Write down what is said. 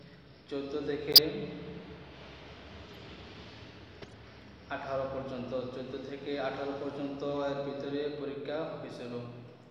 চোদ্দ থেকে আঠারো পর্যন্ত চোদ্দ থেকে আঠারো পর্যন্ত এর ভিতরে পরীক্ষা হয়েছিল